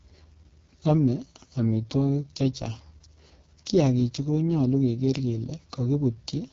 ame amitwogik chechang. Kiagichu konyalu keger kele kakibutyi